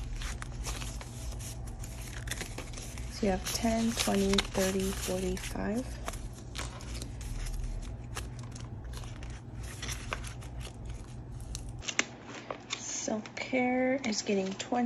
So you have 10, 20, 30, 45. hair is getting